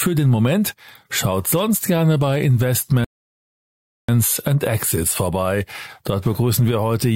für den Moment. Schaut sonst gerne bei Investments and Exits vorbei. Dort begrüßen wir heute